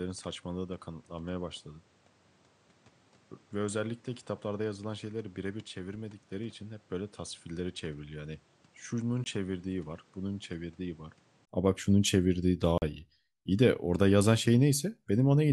saçmalığı da kanıtlanmaya başladı. Ve özellikle kitaplarda yazılan şeyleri birebir çevirmedikleri için hep böyle tasvirleri çevriliyor. Yani şunun çevirdiği var, bunun çevirdiği var. A bak şunun çevirdiği daha iyi. İyi de orada yazan şey neyse benim ona